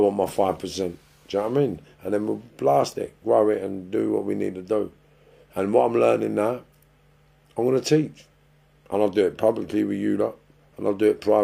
want my five percent. Do you know what I mean? And then we'll blast it, grow it, and do what we need to do. And what I'm learning now, I'm going to teach. And I'll do it publicly with you lot, and I'll do it privately